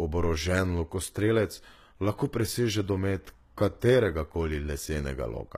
oborožen lokostrelec lahko preseže domet kateregakoli lesenega loka.